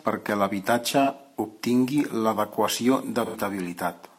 perquè l'habitatge obtingui l'adequació d'habitabilitat.